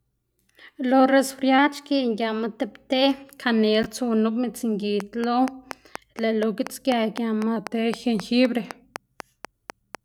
lo resfriad xkiꞌn giama tib te kanel tsu nup midzngid lo. Lëꞌ lo gitsgë giama te gengibre.